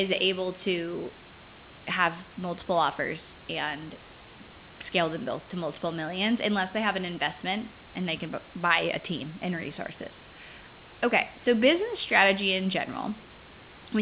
is able to have multiple offers and scale them both to multiple millions unless they have an investment and they can b- buy a team and resources. Okay, so business strategy in general, when